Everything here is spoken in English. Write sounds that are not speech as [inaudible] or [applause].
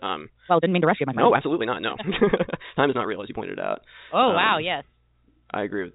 um. Well, didn't mean to rush you, my friend. No, absolutely not. No, [laughs] [laughs] time is not real, as you pointed out. Oh um, wow, yes. I agree with